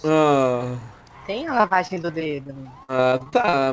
Ah. Tem a lavagem do dedo. Ah, tá.